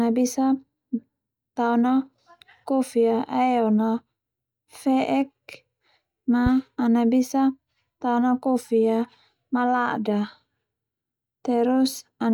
bisa tao na kofi aeon na fe'ek ma ana bisa tao ana bisa tao na kofi malada terus ana